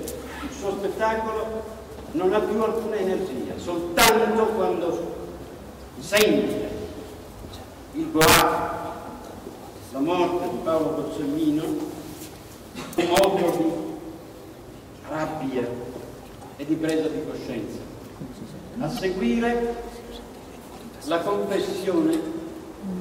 il suo spettacolo, non ha più alcuna energia, soltanto quando sente il boato, la morte di Paolo Borsellino, modo di rabbia e di presa di coscienza. A seguire la confessione